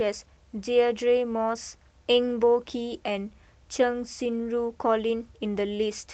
as Deirdre Moss Eng Boh Kee and Cheng Xinru Colin in the list